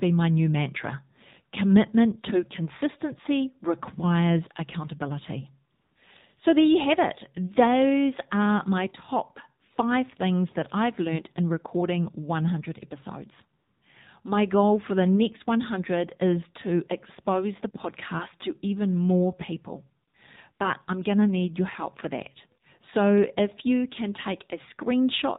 be my new mantra. Commitment to consistency requires accountability. So there you have it. Those are my top five things that I've learned in recording 100 episodes. My goal for the next 100 is to expose the podcast to even more people. But I'm going to need your help for that. So if you can take a screenshot